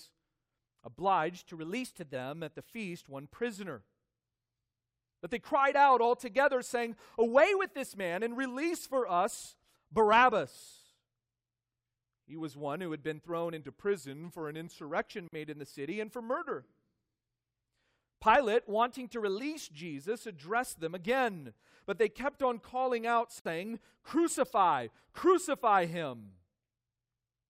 obliged to release to them at the feast one prisoner. But they cried out all together, saying, Away with this man and release for us Barabbas. He was one who had been thrown into prison for an insurrection made in the city and for murder. Pilate, wanting to release Jesus, addressed them again, but they kept on calling out, saying, Crucify, crucify him.